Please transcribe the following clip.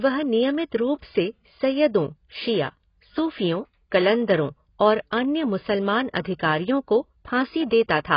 वह नियमित रूप से सय्यदों शिया , सूफियों, कलंदरों और अन्य मुसलमान अधिकारियों को फाँसी देता था।